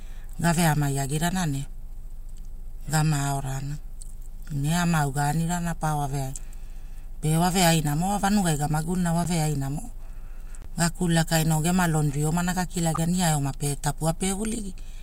gave amai agirana ne gama aorana. Ne gama gau ganirana pa wave aina. Pe wave aimo wa vanagai gamagulina wave ainamo. Gaku lakaina oo gema lontri omana gakilagiana, ia eoma tapua pe guligi